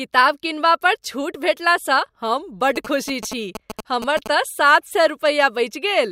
किताब किनबा पर छूट भेटलासँ हम बड़ खुसी छी। हमर तँ सात सय रुपया बचि गेल।